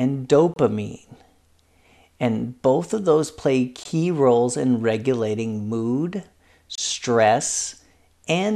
and dopamine. And both of those play key roles in regulating mood, stress, and